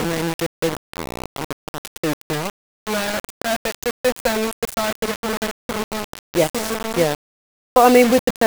then you just think, mm, I'm just going to have to talk now? No, that's perfect. Is this um, the size that it will eventually be then? Yes, smaller one? yeah. But I mean with the